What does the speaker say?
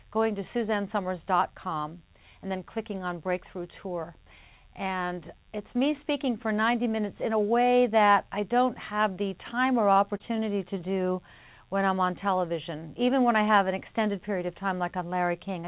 going to SuzanneSomers.com and then clicking on Breakthrough Tour. And it's me speaking for 90 minutes in a way that I don't have the time or opportunity to do when I'm on television. Even when I have an extended period of time, like on Larry King, I